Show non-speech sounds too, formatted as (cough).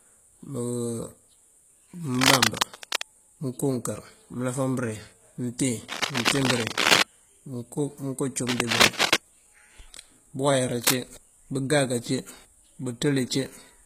(hesitation) mbamb, mkonkar mlofambëreen, mtii mtimbëriŋ, mko mko cum dibëreen, bëwayar ci bëgaag ci bëţëli.